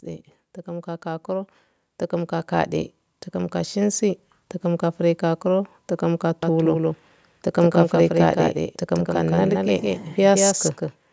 tuum ka gakuro tukum ka gade tukum ka shersi tukumka grigakn tukumka tulur tukunka gridate tukunka nalge piyasku